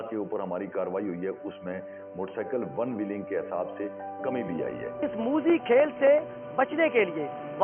के ऊपर हमारी कार्रवाई हुई है उसमें मोटरसाइकिल वन व्हीलिंग के हिसाब से कमी भी आई है इस मूजी खेल से बचने के लिए